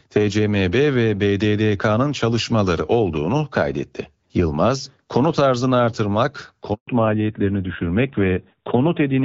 TCMB ve BDDK'nın çalışmaları olduğunu kaydetti. Yılmaz, konut arzını artırmak, konut maliyetlerini düşürmek ve konut edinimini